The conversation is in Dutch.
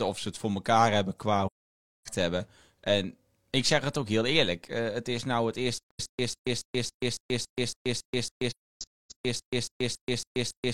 of ze het voor elkaar hebben qua hebben. En ik zeg het ook heel eerlijk, eh, het is nou het eerste